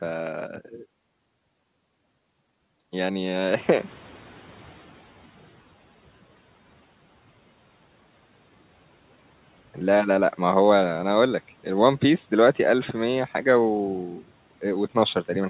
يعني لا لا لا ما هو انا اقول لك الوان بيس دلوقتي 1100 حاجه و و12 تقريبا